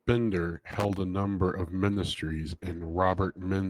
Spender held a number of ministries in Robert